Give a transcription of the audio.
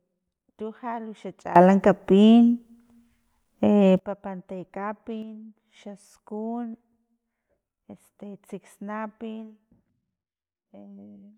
tu jalu xa chalanka pin papantakapin xa skun tsiksnapin